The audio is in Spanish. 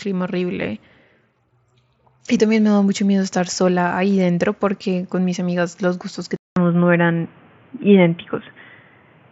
clima horrible. Y también me daba mucho miedo estar sola ahí dentro porque con mis amigas los gustos que teníamos no eran idénticos.